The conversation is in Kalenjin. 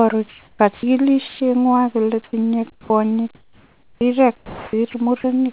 Iboru kachigilisyet nywa kole tinye kwonyiik rirge kosir murenik